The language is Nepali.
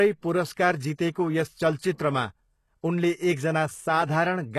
पुरस्कार जितेको यस चलचित्रमा उनले एकजना साधारण